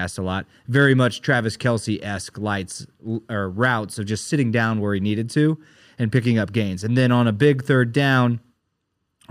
a lot. Very much Travis Kelce esque lights or routes of just sitting down where he needed to and picking up gains. And then on a big third down